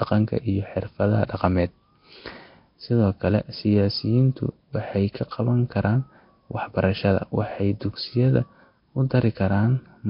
dhaqanka iyo xafladaha dhaqameed. Sidoo kale, siyaasiyiintu waxay wax ka qaban karaan waxbarashada waxay dugsiyada ku dari karaan